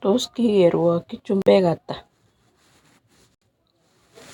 Tos kikerwakyi chumbek ata?